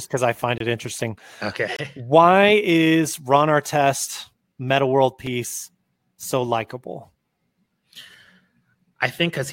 because I find it interesting. Okay. Why is Ron Artest Metta World Peace so likable? I think because